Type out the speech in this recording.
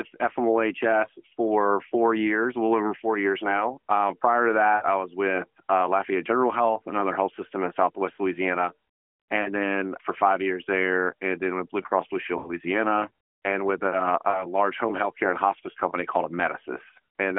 FMLHS for four years, a little over four years now. Um, prior to that, I was with uh, Lafayette General Health, another health system in Southwest Louisiana, and then for five years there, and then with Blue Cross Blue Shield Louisiana, and with a, large home healthcare and hospice company called Amedisys. And